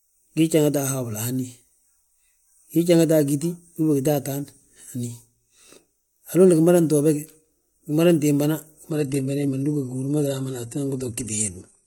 gii jjanga ta a hawula hani, gii jjanga ta agiti, uw gi ta ataan hani. Haloolo gimand too be, gimada timba, amada timbani hédma, ndu ugi mo gihύri ma gi raama atinan gi to giti hemma.